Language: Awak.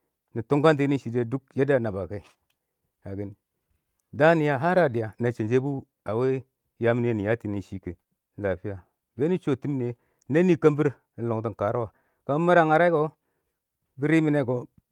tʊngkangto, yɛ shɪ dʊ yadda a naba kɛ kagani daan na nɪya na shɛnshɛ bu yanɪ yɛ nɪ yatɔ yaam diin yɛ shɪ kɪ ɪng lafɪya, bɛnɪ shɔtʊ tɪm kembɪr, ka lam bɪ lamɛ a ngare, kɔ, ba rɪmɪnɪ kɔ